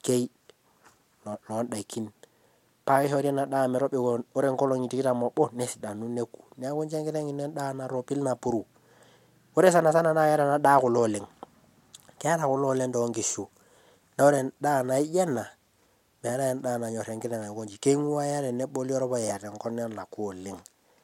londaikin paa kishori ena daa metobiko ore inkolong'i tikitam oobo nesidanu neku niaku incho enkiteng ino endaa narropil napuru ore sanasana naa keeta ena daa kule oleng keeta kule oleng tonkishu naore endaa naijio ena meetae endaa nanyorr enkiteng aikonji keing'uaya teneboli orpuya tenkop nelakua oleng